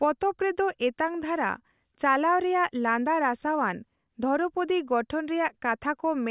ᱯᱚᱛᱚᱵ ᱨᱮᱫᱚ ᱮᱛᱟᱝᱫᱷᱟᱨᱟ ᱪᱟᱞᱟᱣ ᱨᱮᱭᱟᱜ ᱞᱟᱸᱫᱟᱨᱟᱥᱟᱣᱟᱱ ᱫᱷᱚᱨᱚᱯᱚᱫᱤ ᱜᱚᱴᱷᱚᱱ ᱨᱮᱭᱟᱜ ᱠᱟᱛᱷᱟ ᱠᱚ